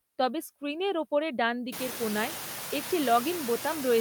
তবে স্ক্রিনের ওপরে ডানদিকের কোণায় একটি লগইন বোতাম